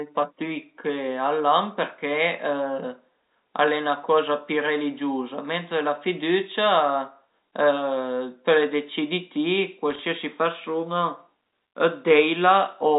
e pa tüi che al an përché al e 'na coza pi religiuza, mentre la fidücia pöle decidi ti cualsiasi persun-a dë deila